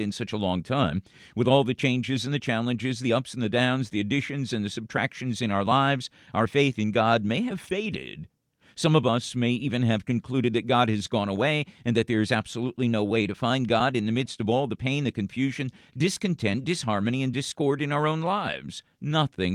in such a long time. With all the changes and the challenges, the ups and the downs, the additions and the subtractions in our lives, our faith in God may have faded. Some of us may even have concluded that God has gone away and that there is absolutely no way to find God in the midst of all the pain, the confusion, discontent, disharmony, and discord in our own lives. Nothing